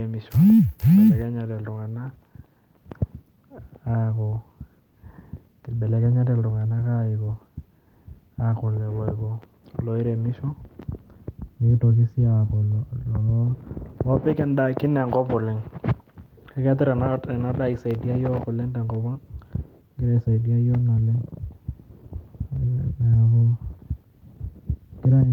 airemisho kibelekenyate iltung'anak aiko aaku lelo oiko iloiremisho nitoki sii aaku iloo opik indaikin enkop oleng' kegira ena daa aisaidia iyiook tenkop ang' kegira aisaidia iyiook naleng' neeku egira